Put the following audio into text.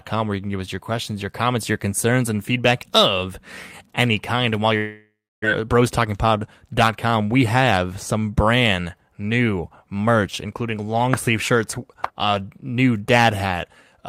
where you can give us your questions, your comments, your concerns, and feedback of any kind. And while you're brostalkingpod.com, we have some brand new merch, including long sleeve shirts, a uh, new dad hat,